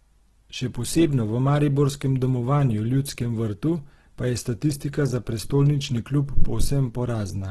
Še posebno v mariborskem domovanju Ljudskem vrtu pa je statistika za prestolnični klub povsem porazna.